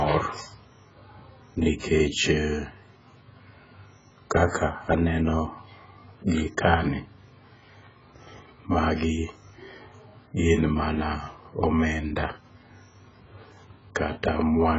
mor nikech kaka aneno gi kani magi gin mana omenda kata mwandu